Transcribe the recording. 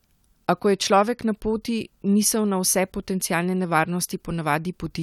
A ko je človek na poti, misel na vse potencialne nevarnosti ponavadi